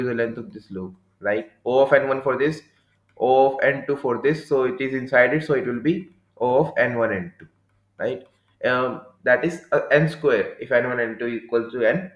is the length of this loop like o of n1 for this o of n2 for this so it is inside it so it will be o of n1 n2 right um, that is uh, n square if n1 n2 equals to n